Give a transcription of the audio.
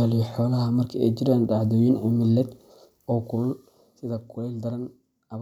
ilaaliyo xoolaha marka ay jiraan dhacdooyin cimiladeed oo kulul sida kulayl daran,